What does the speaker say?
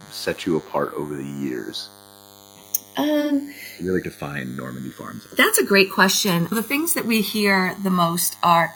set you apart over the years? Um, really define Normandy Farms. That's a great question. The things that we hear the most are